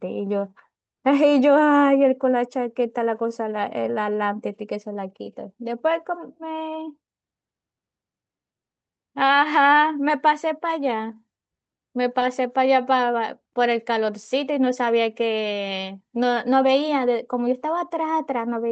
Y yo, y yo, ay, él con la chaqueta, la cosa, la, el adelante, que se la quita. Después como me, ajá, me pasé para allá. Me pasé para allá para, por el calorcito y no sabía que, no, no veía, de- como yo estaba atrás, atrás, no